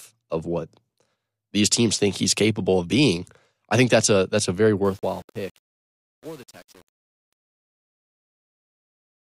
of what these teams think he's capable of being, I think that's a that's a very worthwhile pick for the Texans. Where's Derek Carr go? New